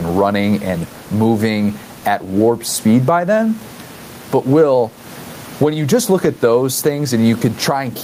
and running and moving at warp speed by then. But will, when you just look at those things and you could try and